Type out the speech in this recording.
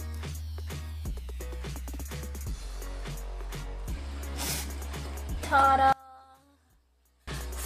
Ta-da! So